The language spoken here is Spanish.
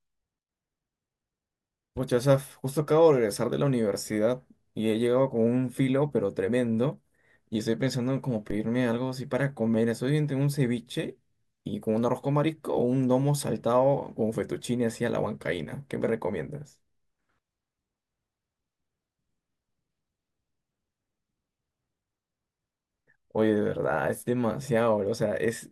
Pucha, Saf, justo acabo de regresar de la universidad y he llegado con un filo, pero tremendo. Y estoy pensando en como pedirme algo así para comer. Estoy entre un ceviche y con un arroz con marisco o un lomo saltado con fettuccine así a la huancaína. ¿Qué me recomiendas? Oye, de verdad, es demasiado. O sea, es